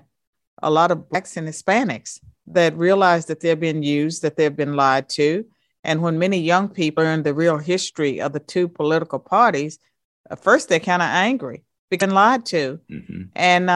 a lot of blacks and Hispanics that realize that they have been used, that they've been lied to, and when many young people learn the real history of the two political parties, uh, first they're kind of angry because been lied to. Mm-hmm. And